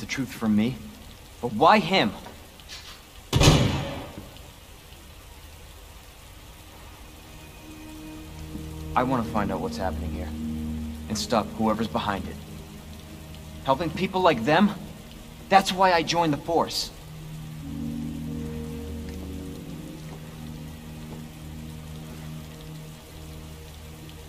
the truth from me, but why him? I want to find out what's happening here and stop whoever's behind it. Helping people like them? That's why I joined the Force.